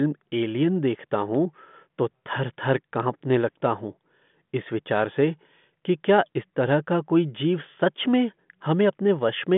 'alien' देखता हूँ तो थर थर काँपने लगता हूँ इस विचार से कि क्या इस तरह का कोई जीव सच में हमें अपने वश में